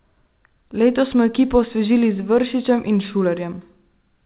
Letos smo ekipo osvežili z Vršičem in Šulerjem.